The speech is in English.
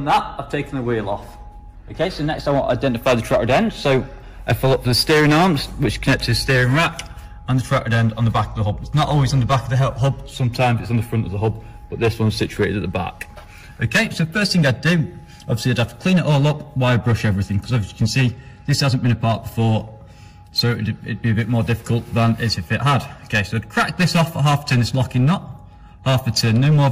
that, I've taken the wheel off. Okay, so next I want to identify the track rod end. So I fill up the steering arms, which connect to the steering rack, and the threaded end on the back of the hub. It's not always on the back of the hub, sometimes it's on the front of the hub, but this one's situated at the back. Okay, so first thing I'd do, obviously I'd have to clean it all up, wire brush everything, because as you can see, this hasn't been apart before, so it'd, it'd be a bit more difficult than is if it had. Okay, so I'd crack this off at half a turn, this locking nut, half a turn, no more